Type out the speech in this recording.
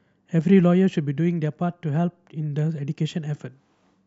every lawyer should be doing their part to help in the education effort